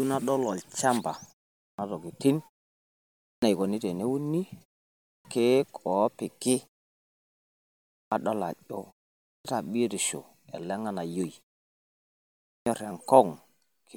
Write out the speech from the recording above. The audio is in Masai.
nadol olchamba le kuna tokitin naikoni teneuni olkiek oopiki kadol ajo keeta biotisho ele ng`anayioi. Kenyorr enkong`u